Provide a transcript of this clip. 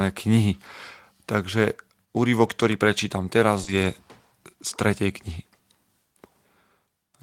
knihy. Takže úrivo, ktorý prečítam teraz, je z tretej knihy.